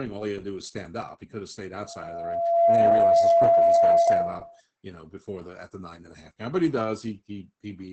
ring. All he had to do was stand up. He could have stayed outside of the ring. And then he realizes quickly he's got to stand up, you know, before the at the nine and a half count. But he does. He he he beats